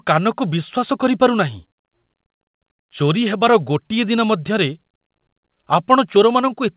କାନକୁ ବିଶ୍ୱାସ କରିପାରୁ ନାହିଁ। ଚୋରି ହେବାର ଗୋଟିଏ ଦିନ ମଧ୍ୟରେ ଆପଣ ଚୋରମାନଙ୍କୁ